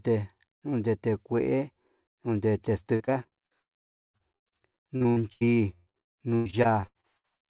iin ndete kué, uun ndete exteka, nunchi, nuu ya'a.